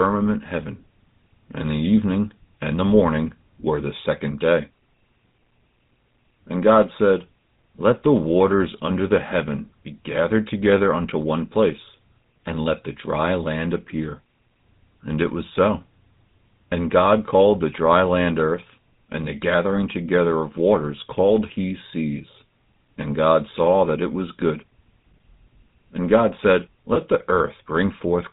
firmament heaven and the evening, and the morning were the second day. And God said, Let the waters under the heaven be gathered together unto one place, and let the dry land appear. And it was so. And God called the dry land earth, and the gathering together of waters called he seas. And God saw that it was good. And God said, Let the earth bring forth